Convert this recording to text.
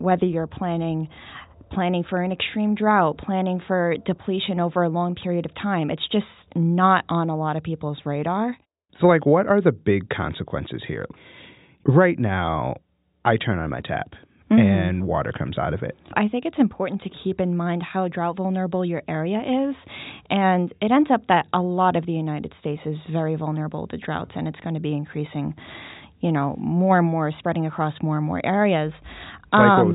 whether you're planning planning for an extreme drought, planning for depletion over a long period of time. It's just not on a lot of people's radar. So, like, what are the big consequences here? Right now, I turn on my tap. Mm-hmm. and water comes out of it. I think it's important to keep in mind how drought vulnerable your area is. And it ends up that a lot of the United States is very vulnerable to droughts, and it's going to be increasing you know, more and more spreading across more and more areas. Like um, what was